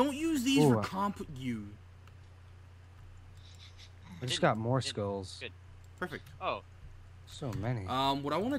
Don't use these Ooh, for comp. you. I just got more skulls. Good. Perfect. Oh, so many. Um, what I want to